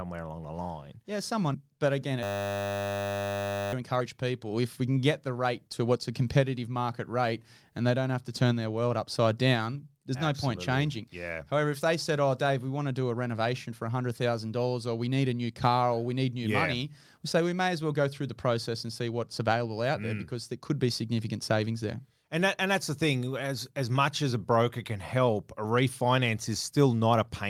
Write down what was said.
somewhere along the line. Yeah, someone Um, but again, it, encourage people if we can get the rate to what's a competitive market rate and they don't have to turn their world upside down, there's Absolutely. no point changing. Yeah. However, if they said, "Oh, Dave, we want to do a renovation for hundred thousand dollars, or we need a new car, or we need new yeah. money," we say we may as well go through the process and see what's available out mm. there because there could be significant savings there. And that, and that's the thing. As as much as a broker can help, a refinance is still not a pain